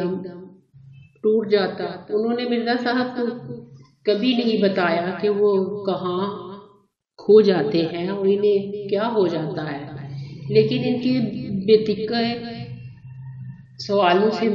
टूट जाता उन्होंने मिर्ज़ा साहब को कभी नहीं बताया कि वो कहाँ खो जाते हैं और इन्हें क्या हो जाता है लेकिन इनके बेतिक्के सवालों से